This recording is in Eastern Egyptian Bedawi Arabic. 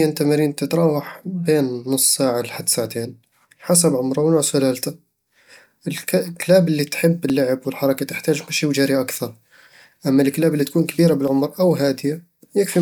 تمارين تتراوح بين نص ساعة لحد ساعتين، حسب عمره ونوع سلالته. الكلاب اللي تحب اللعب والحركة تحتاج مشي وجري أكثر، أما الكلاب اللي تكون كبيرة بالعمر أو هادية، يكفي